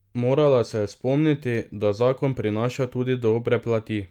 Morala se je spomniti, da zakon prinaša tudi dobre plati.